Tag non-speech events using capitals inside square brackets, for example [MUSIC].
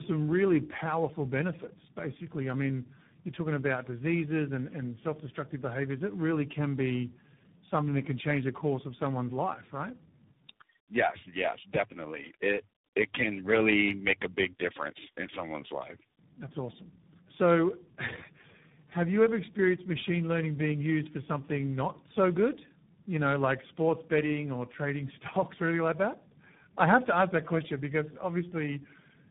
some really powerful benefits, basically. I mean, you're talking about diseases and, and self destructive behaviors. It really can be something that can change the course of someone's life, right? Yes, yes, definitely. It it can really make a big difference in someone's life. That's awesome. So [LAUGHS] have you ever experienced machine learning being used for something not so good? You know, like sports betting or trading [LAUGHS] stocks or anything like that? I have to ask that question because obviously